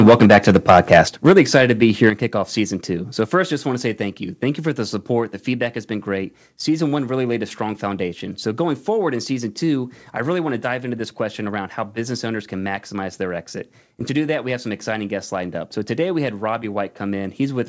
and welcome back to the podcast. Really excited to be here and kick off season two. So, first, just want to say thank you. Thank you for the support. The feedback has been great. Season one really laid a strong foundation. So, going forward in season two, I really want to dive into this question around how business owners can maximize their exit. And to do that, we have some exciting guests lined up. So, today we had Robbie White come in. He's with